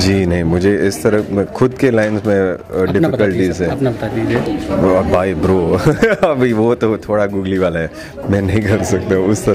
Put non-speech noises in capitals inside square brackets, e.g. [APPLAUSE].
जी नहीं मुझे इस तरह में खुद के लाइन में डिफिकल्टीज है भाई ब्रो [LAUGHS] अभी वो तो थोड़ा गुगली वाला है मैं नहीं कर सकता उस